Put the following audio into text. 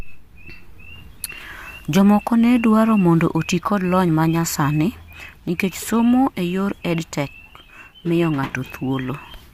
jomoko ne dwaro mondo oti kod lony manyasani nikech somo e yor EdTech miyo ng'ato thuolo